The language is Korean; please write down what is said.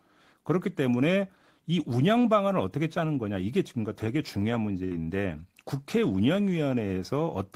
그렇기 때문에 이 운영 방안을 어떻게 짜는 거냐 이게 지금 되게 중요한 문제인데 국회 운영위원회에서 어떤